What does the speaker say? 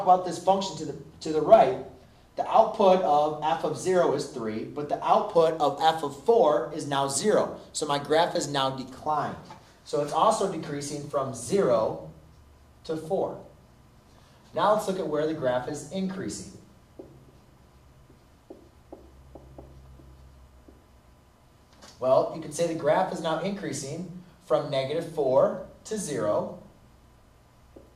about this function to the, to the right, the output of f of 0 is 3, but the output of f of 4 is now 0. So my graph has now declined. So it's also decreasing from 0 to 4. Now let's look at where the graph is increasing. Well, you could say the graph is now increasing from negative 4 to 0.